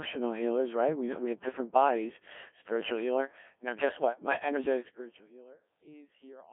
emotional healers, right? We we have different bodies. Spiritual healer. Now, guess what? My energetic spiritual healer is here